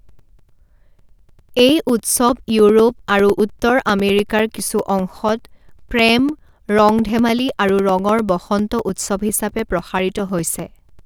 এই উৎসৱ ইউৰোপ আৰু উত্তৰ আমেৰিকাৰ কিছু অংশত প্ৰেম ৰং-ধেমালি আৰু ৰঙৰ বসন্ত উৎসৱ হিচাপে প্ৰসাৰিত হৈছে।